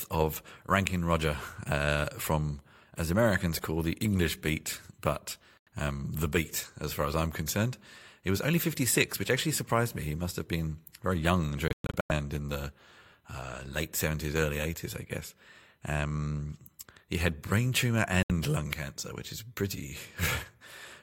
of Ranking Roger uh, from, as Americans call the English beat, but um, the beat, as far as I'm concerned. He was only 56, which actually surprised me. He must have been very young during the band in the uh, late 70s, early 80s, I guess. Um, he had brain tumor and lung cancer, which is pretty,